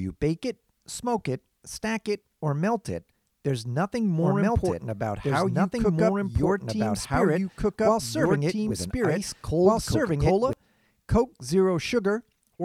you bake it, smoke it, stack it, or melt it, there's nothing more important about how you cook up your team spirit while serving it with an ice cold Coca Cola, Coke Zero Sugar, or